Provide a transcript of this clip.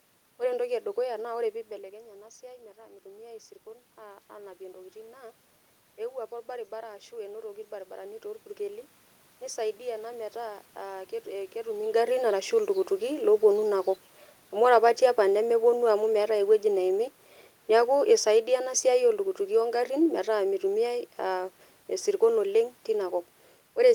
Ore entoki edukuya naa ore peibelekenye enasiai metaa mitumiai isirkon anapie ntokitin naa eewuo apa orbaribara einotoko irbaribarani torpuni neisaidia ena metaa ketumi ng'arin ashu iltukutuki oponu ina kop ,amu ore apa tiapa nemeponu amu meeta ewoi naimi, neaku isaidia ena amu esiai iltukutuki oo ng'arin amu mitumiai isirkon oreng' tinakop, ore